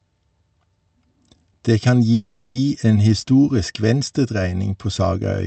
Det kan gi en historisk venstredreining på sagaøya.